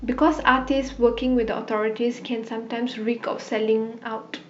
because artists working with the authorities can sometimes reek of selling out